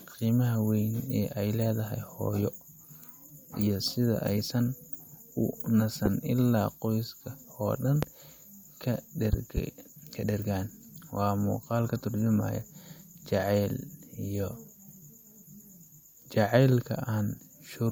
qimaha weyn ee hooyo. Markey jikada kujirto waxan u xise inan kariyo waa qmuqal katurjumayo jacel ,jacelka oo an